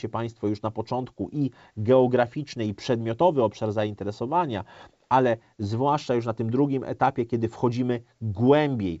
Państwo już na początku i geograficzny, i przedmiotowy obszar zainteresowania, ale zwłaszcza już na tym drugim etapie, kiedy wchodzimy głębiej